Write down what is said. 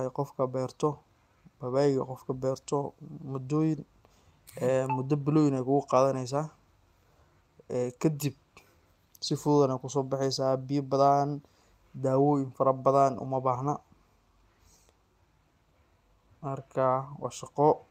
Babayga qofka berto mudo biloyin ay kuguqadaneysaah, ee kadib si fudud ay kusobexeysaah ee biya bathan iyo dawoyin fara bathan umabahna. Marka wa shaqo